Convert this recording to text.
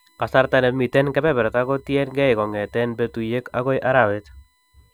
Kasarta ne miiten en keberberta kotien keey kongeten petuiek agoi arawet.